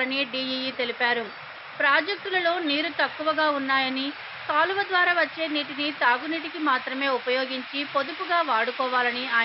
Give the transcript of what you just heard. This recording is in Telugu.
డిఈఈ తెలిపారు ప్రాజెక్టులలో నీరు తక్కువగా ఉన్నాయని కాలువ ద్వారా వచ్చే నీటిని తాగునీటికి మాత్రమే ఉపయోగించి పొదుపుగా వాడుకోవాలని